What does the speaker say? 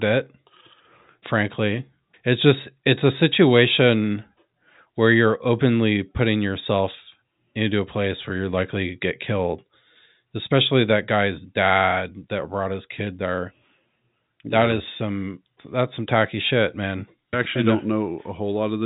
it, frankly. It's just it's a situation where you're openly putting yourself into a place where you're likely to get killed. Especially that guy's dad that brought his kid there. That is some that's some tacky shit, man. I actually and uh, don't know a whole lot of the